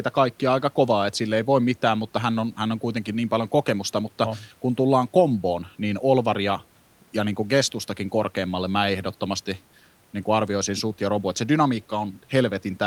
kaikkia aika kovaa, että sille ei voi mitään, mutta hän on, hän on kuitenkin niin paljon kokemusta. Mutta oh. kun tullaan komboon, niin Olvaria ja niin kuin gestustakin korkeammalle mä ehdottomasti niin kuin arvioisin sut ja robo, että se dynamiikka on helvetin